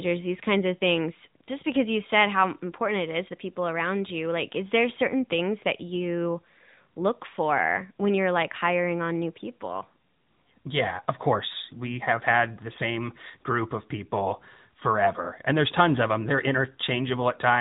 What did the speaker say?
these kinds of things, just because you said how important it is, the people around you, like, is there certain things that you look for when you're like hiring on new people? Yeah, of course. We have had the same group of people forever, and there's tons of them. They're interchangeable at